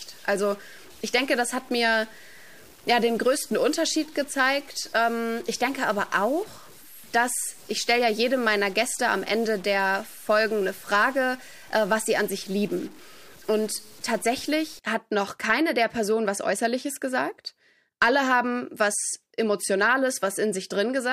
Also ich denke, das hat mir ja den größten Unterschied gezeigt. Ähm, ich denke aber auch, dass ich stelle ja jedem meiner Gäste am Ende der Folgen eine Frage, äh, was sie an sich lieben. Und tatsächlich hat noch keine der Personen was Äußerliches gesagt. Alle haben was Emotionales, was in sich drin